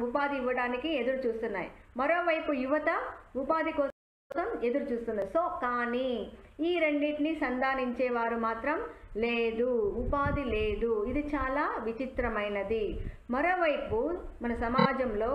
ఉపాధి ఇవ్వడానికి ఎదురు చూస్తున్నాయి మరోవైపు యువత ఉపాధి కోసం కోసం ఎదురు చూస్తున్నారు సో కానీ ఈ రెండింటిని సంధానించేవారు మాత్రం లేదు ఉపాధి లేదు ఇది చాలా విచిత్రమైనది మరోవైపు మన సమాజంలో